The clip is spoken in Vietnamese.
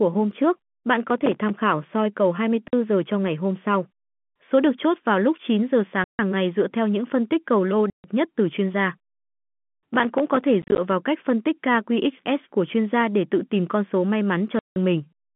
của hôm trước, bạn có thể tham khảo soi cầu 24 giờ cho ngày hôm sau. Số được chốt vào lúc 9 giờ sáng hàng ngày dựa theo những phân tích cầu lô đẹp nhất từ chuyên gia. Bạn cũng có thể dựa vào cách phân tích KQXS của chuyên gia để tự tìm con số may mắn cho riêng mình.